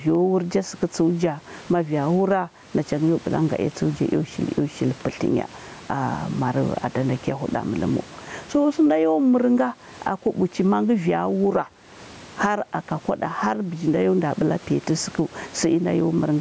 vi o wur ja səkə tsəu ja. Ma vi a wura, nacha gə yo ɓəla nga ea tsəu ja, eo shili eo shili pətlənya, a- mar ada nda kya huɗamələm. So sənda yo mər nga, aku ɓupuchi. Mangə via wura, har akə kwa ɗa har bəji da yo nda ɓəla piya tə səkəu. Sə inda yo mər